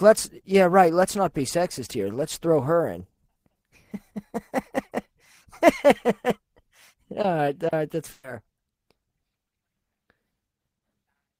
let's yeah, right. Let's not be sexist here. Let's throw her in. all right, all right, that's fair.